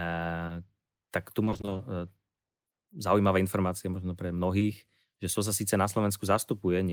tak tu možno e, eh, zaujímavá informácia možno pre mnohých, že SOSA síce na Slovensku zastupuje